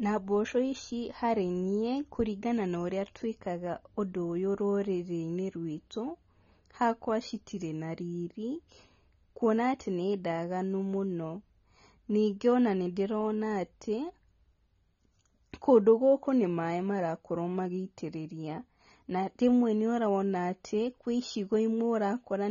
Na mboco ici harĩniĩ, kũringa na ũrĩa twĩkaga ũndũ ũyũ rũrĩrĩinĩ rwitũ, hakwa citirĩ na riri, kuona atĩ nĩ ndaganu mũno. Ningĩ ona nĩndĩrona atĩ, kũndũ gũkũ nĩ maĩ marakorwo magĩitĩrĩria, na rĩmwe nĩũrona atĩ gwĩ icigo imwe ũrakora